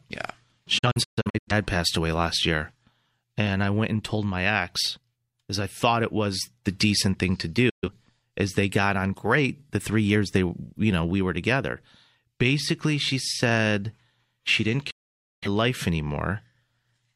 Yeah. Sean says my dad passed away last year, and I went and told my ex, as I thought it was the decent thing to do, as they got on great the three years they you know we were together. Basically, she said she didn't care life anymore